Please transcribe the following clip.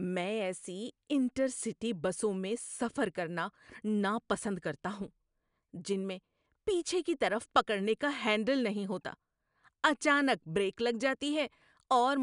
میں ایسی intercity بسوں میں سفر کرنا ناپسند کرتا ہوں، جن میں پیچھے کی طرف پکڑنے کا ہینڈل نہیں ہوتا۔ اچانک بریک لگ جاتی ہے اور